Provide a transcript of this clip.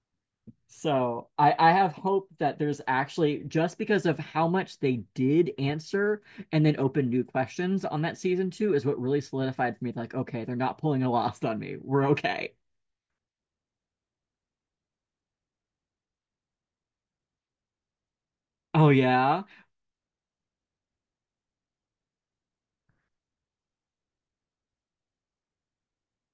So I, I have hope that there's actually just because of how much they did answer and then open new questions on that season two is what really solidified for me. Like, okay, they're not pulling a lost on me. We're okay. Oh yeah.